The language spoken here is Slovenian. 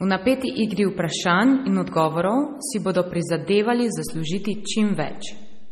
V napeti igri vprašanj in odgovorov si bodo prizadevali zaslužiti čim več.